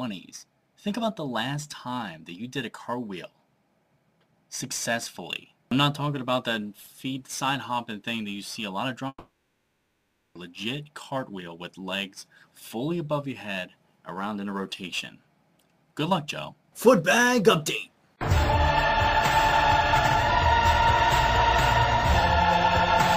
Think about the last time that you did a cartwheel successfully I'm not talking about that feed side hopping thing that you see a lot of drunk legit cartwheel with legs fully above your head around in a rotation. Good luck, Joe. Footbag update.